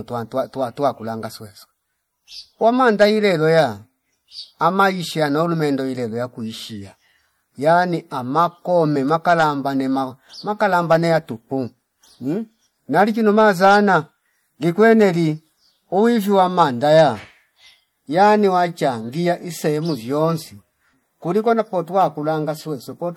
tuwa- tuwa- tuwakulanga swesw wamanda ile iloya ama maisha nolumende wilo lo yakuishia yani amakome makambala nema makalamba neya tupu mhh nalichino mazana likweneli uwivwa mandaya yani wachangia isehemu viyonsi kulikono kotwa kulanga sweswe potuwa